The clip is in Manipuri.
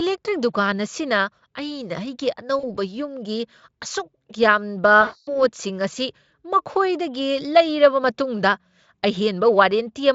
ꯏꯂꯦꯛꯇ꯭ꯔꯤꯛ ꯗꯨꯀꯥꯟ ꯑꯁꯤꯅ ꯑꯩꯅ ꯑꯩꯒꯤ ꯑꯅꯧꯕ ꯌꯨꯝꯒꯤ ꯑꯁꯨꯛ ꯌꯥꯝꯕ ꯄꯣꯠꯁꯤꯡ ꯑꯁꯤ ꯃꯈꯣꯢꯗꯒꯤ ꯂꯩꯔꯕ ꯃꯇꯨꯡꯗ ꯑꯍꯦꯟꯕ ꯋꯥꯔꯦꯟꯇꯤ